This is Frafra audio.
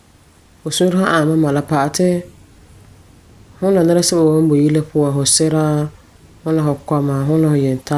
Fu suure san ana mama la pa'alɛ ti fum la nɛresɛba woo n boi yire la puan. fu sira, fum la fu kɔma fum la fu yentaasi,